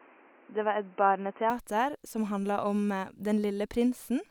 Det var et barneteater som handla om den lille prinsen.